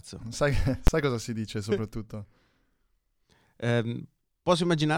cazzo. Sai, sai cosa si dice soprattutto? eh, posso immaginarlo,